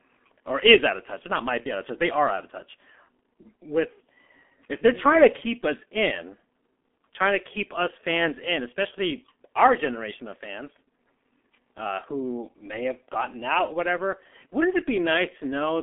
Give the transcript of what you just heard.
or is out of touch. Not might be out of touch. They are out of touch. With if they're trying to keep us in, trying to keep us fans in, especially our generation of fans uh, who may have gotten out, whatever. Wouldn't it be nice to know